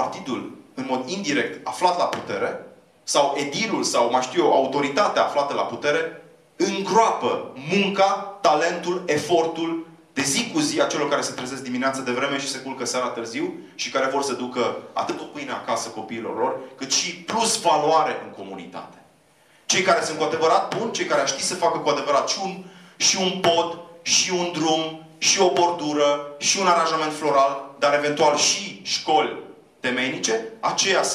partidul, în mod indirect, aflat la putere, sau edilul sau, mai știu eu, autoritatea aflată la putere, îngroapă munca, talentul, efortul de zi cu zi a celor care se trezesc dimineața de vreme și se culcă seara târziu și care vor să ducă atât o pâine acasă copiilor lor, cât și plus valoare în comunitate. Cei care sunt cu adevărat buni, cei care știu să facă cu adevărat și un, și un pod, și un drum, și o bordură, și un aranjament floral, dar eventual și școli temeinice, aceia